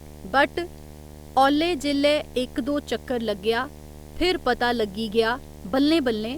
but औल्लै जेल्लै इक दो चक्कर लग्गेआ फिर पता लग्गी गेआ बल्लें बल्लें